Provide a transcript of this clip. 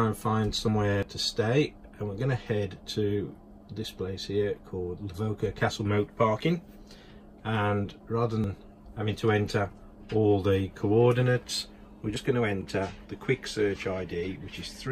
and find somewhere to stay, and we're going to head to this place here called Lavoca Castle Moat Parking. And rather than having to enter all the coordinates, we're just going to enter the quick search ID, which is